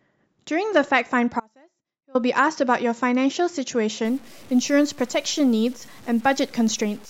during the fact find will be asked about your financial situation insurance protection needs and budget constraints